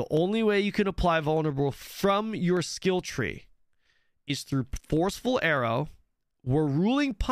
The only way you can apply vulnerable from your skill tree is through forceful arrow. We're ruling